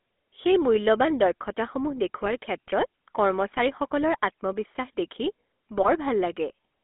সেই মূল্যৱান দক্ষতাসমূহ দেখুওৱাৰ ক্ষেত্ৰত কৰ্মচাৰীসকলৰ আত্মবিশ্বাস দেখি বৰ ভাল লাগে।